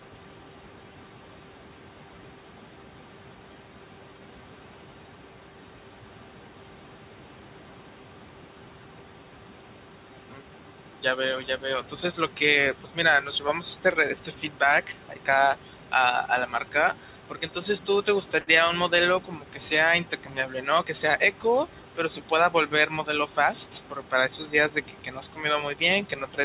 Ya veo, ya veo. Entonces, lo que, pues mira, nos llevamos este, re- este feedback acá a, a la marca, porque entonces tú te gustaría un modelo como que sea intercambiable, ¿no? Que sea eco, pero se pueda volver modelo fast, por- para esos días de que, que no has comido muy bien, que no traes mucha